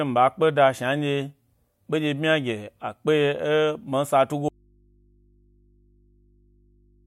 ɓa kpeda shna nɗye ɓe ɗye bmya gye a kpe ye minsa tugo